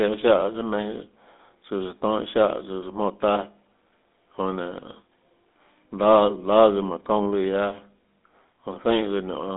iâ ziáhã tsùà meinhâ søã søã tonhâ iâ ziáhã søã søã jmónã taâ jonã nénå láâ láâ tsøãjmánhå çounã lùã guiaâ jonã zeínã tsøã nionê jéã tsøã iâ jouà guiohà nionê jéã jéã tsøã manã laihà lahâ ñanã jéã tsùà meinhâ roúnhà nionê iã jonã